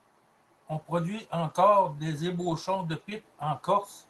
On produit encore des ébauchons de pipes en Corse